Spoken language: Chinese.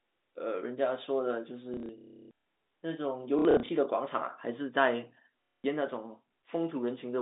呃，人家说的就是那种有冷气的广场啊还是在验那种风土人情的